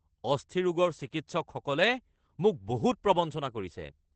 অস্থিৰোগৰ চিকিৎসকসকলে মোক বহুত প্ৰৱঞ্চনা কৰিছে